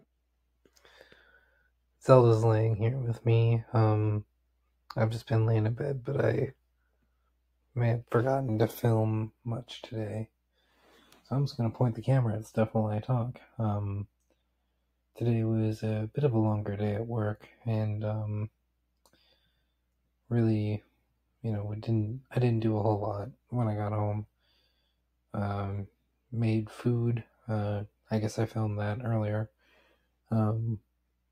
Zelda's laying here with me. Um, I've just been laying in bed, but I may have forgotten to film much today. So I'm just gonna point the camera at stuff while I talk. Um, Today was a bit of a longer day at work, and um, really, you know, we didn't. I didn't do a whole lot when I got home. Um, made food. Uh, I guess I filmed that earlier. Um,